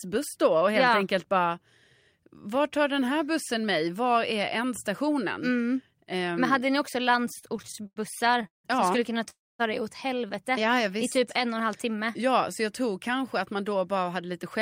stadsbuss då och helt ja. enkelt bara... Var tar den här bussen mig? Var är ändstationen? Mm. Ehm, Men hade ni också landsortsbussar ja. som skulle kunna ta dig åt helvete ja, i typ en och en halv timme? Ja, så jag tror kanske att man då bara hade lite